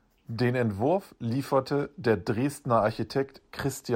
Den Entwurf lieferte der Dresdner Architekt Christian